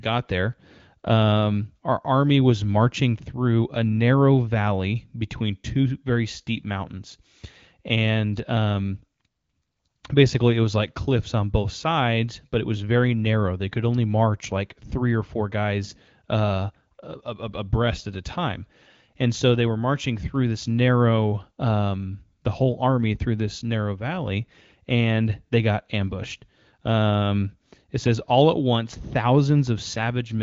got there, um, our army was marching through a narrow valley between two very steep mountains. And um, basically, it was like cliffs on both sides, but it was very narrow. They could only march like three or four guys uh, abreast at a time. And so they were marching through this narrow, um, the whole army through this narrow valley, and they got ambushed. Um, it says, All at once, thousands of savage